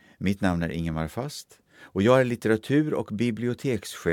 Mitt namn är Ingemar Fast och jag är litteratur och bibliotekschef